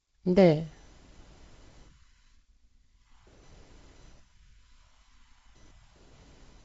네. 네.